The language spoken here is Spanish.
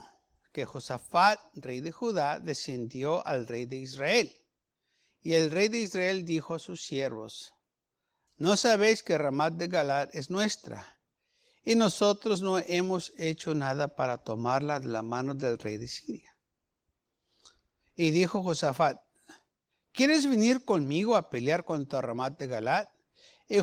que Josafat, rey de Judá, descendió al rey de Israel. Y el rey de Israel dijo a sus siervos, ¿no sabéis que Ramat de Galad es nuestra? Y nosotros no hemos hecho nada para tomarla de la mano del rey de Siria. Y dijo Josafat, ¿quieres venir conmigo a pelear contra Ramat de Galad? Y